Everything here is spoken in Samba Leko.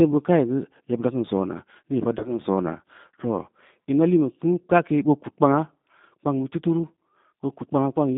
yeb bu ka’i geu, yeb da kim soona mi pad da soona, too e ulal yileu geu ka’ke boo kud kpangna, kpang bid teu tupe boo kud kpangna, kpang